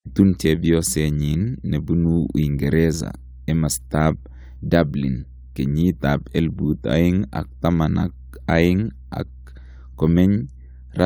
kiitun chepyosenyiin nepunu uingereza imastaap Dublin kenyiit ap elput aeng ak taman ak aeng ak komeny'Rathmines